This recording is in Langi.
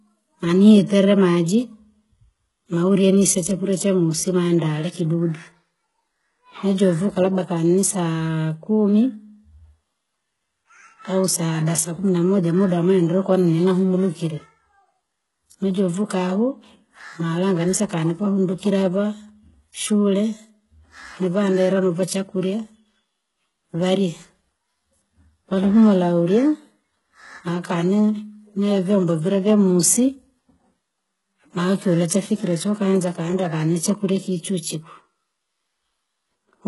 nanii iteremaji, maurye nise chakurya chamusi mandale kidudye jujovuka labda kani nisaa kumi, au da saa kumi namoja muda mwe ndrokona ninahumurukire nijovukawu malanga nise akanik undukilva, shule. nivandera nuvachakurya, varye, voulihumura urya nakane nevyombo vila vyamusi, mafila chafikira chokaanza kanda kani chakurya kichu uchiku.